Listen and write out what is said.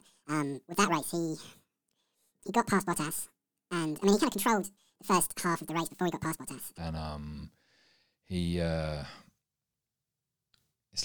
um, with that race, he he got past Bottas, and I mean, he kind of controlled the first half of the race before he got past Bottas, and um, he uh, it's